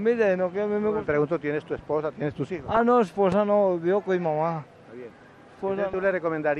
familia, no que me gusta. Me pregunto, ¿tienes tu esposa, tienes tus hijos? Ah, no, esposa no, yo con mi mamá. Está ¿Tú le recomendarías